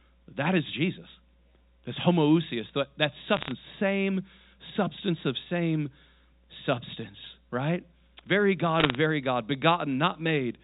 that is Jesus. This homoousios, that, that substance, same substance of same substance, right? Very God of very God, begotten, not made,